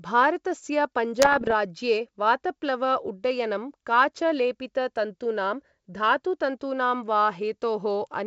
भारतस्य पञ्जाब् राज्ये वातप्लव उड्डयनं काच लेपित तन्तूनां धातु तन्तूनां वा हेतोः